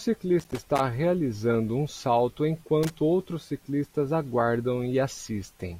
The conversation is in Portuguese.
ciclista está realizando um salto enquanto outros ciclistas aguardam e assistem.